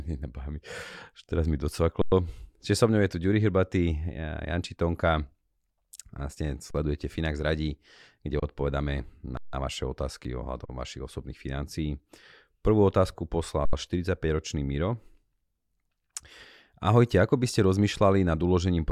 nie na Bahamy, už teraz mi docvaklo. Čiže so mnou je tu Ďuri Hrbatý, Janči Tonka. Vlastne sledujete Finax Radí, kde odpovedáme na vaše otázky ohľadom vašich osobných financií. Prvú otázku poslal 45-ročný Miro. Ahojte, ako by ste rozmýšľali nad uložením